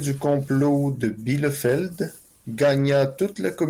du complot de Bielefeld gagna toute la